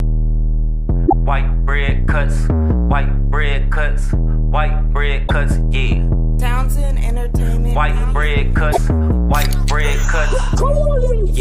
cuts, white bread cuts, white bread cuts, yeah. Townsend Entertainment. Whytebread cuts, white bread cuts,